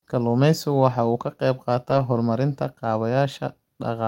Kalluumaysigu waxa uu ka qayb qaataa horumarinta kaabayaasha